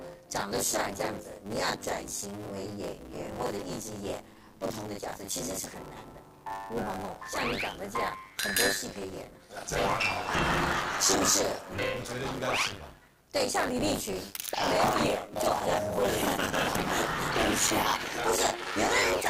长得帅这样子，你要转型为演员或者一直演不同的角色，其实是很难的。吴鹏鹏，像你长得这样，很多戏可以演的，真的，是不是？我觉得应该是吧。对，像李立群，没有演就好像很会演。对不起啊，不是，有的人